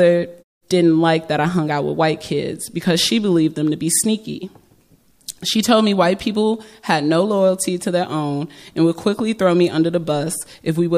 didn't like that I hung out with white kids because she believed them to be sneaky. She told me white people had no loyalty to their own and would quickly throw me under the bus if we were